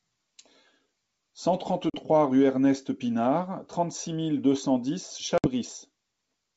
cent trente-trois rue Ernest Pinard, trente-six mille deux cent dix Chabris